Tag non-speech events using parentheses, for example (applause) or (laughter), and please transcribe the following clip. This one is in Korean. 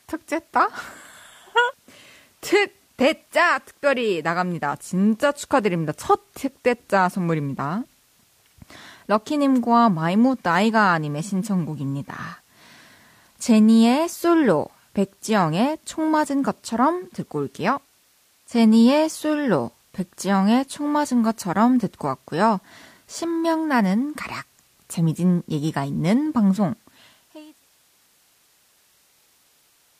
특제따? (laughs) 특! 대짜 특별히 나갑니다. 진짜 축하드립니다. 첫 특대짜 선물입니다. 럭키님과 마이무 나이가님의 아 신청곡입니다. 제니의 솔로, 백지영의 총 맞은 것처럼 듣고 올게요. 제니의 술로 백지영의 총 맞은 것처럼 듣고 왔고요. 신명나는 가락. 재미진 얘기가 있는 방송. 헤이지의 볼륨을 높여요. 토요일 신청곡